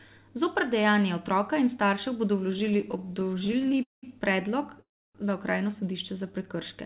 Zoper dejanje otroka in staršev bodo vložili obdolžilni predlog na okrajno sodišče za prekrške.